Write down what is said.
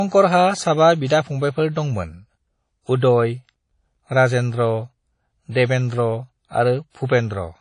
शंकरहा साबा बिदा-फंबायफोर दंमोन, उदय, राजेन्द्र, देवेन्द्र आरो भूपेन्द्र।